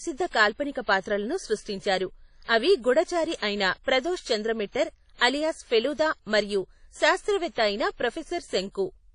ప్రసిద్ధ కాల్పనిక పాత్రలను సృష్టించారు, అవి గుఢచారి అయిన ప్రదోష్ చంద్ర మిట్టర్ అలియాస్ ఫెలుదా మరియు శాస్త్రవేత్త అయిన ప్రొఫెసర్ శంకు.